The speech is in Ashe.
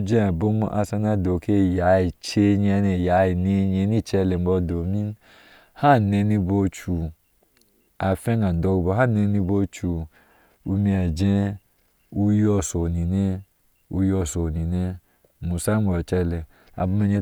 uje abom a shana doke iyaa ece iya anii ni icele bɔɔ domin hanenibɔɔ ocu, afe adok bɔɔ he neni bo ocu umi asee uyɔɔ asho nine uyɔɔ asho nine musama ucele abin